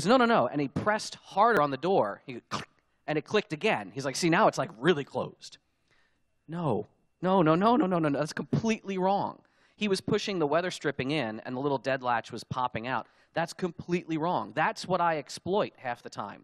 No, no, no. And he pressed harder on the door. He, and it clicked again. He's like, See, now it's like really closed. No, no, no, no, no, no, no, no. That's completely wrong. He was pushing the weather stripping in and the little dead latch was popping out. That's completely wrong. That's what I exploit half the time.